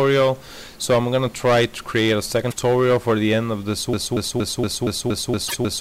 tutorial so I'm gonna try to create a second tutorial for the end of this